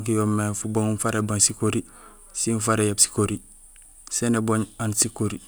yo yoomé fubaŋum fara ébang sikori sin fara éyaab sikori, sén ébooñ aan sikori